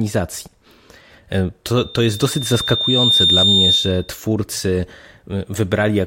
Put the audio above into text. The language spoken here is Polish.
ekranizacji. E, to, to jest dosyć zaskakujące dla mnie, że twórcy e, wybrali